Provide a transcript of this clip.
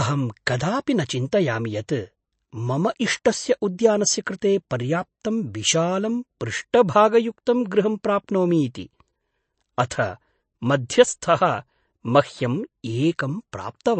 अहं कदापि न चिन्तयामि यत् मम इष्टस्य उद्यानस्य कृते पर्याप्तं विशालं पृष्ठभागयुक्तं गृहं प्राप्नोमि इति, अथ मध्यस्थः मह्यं एकं प्राप्तवान्!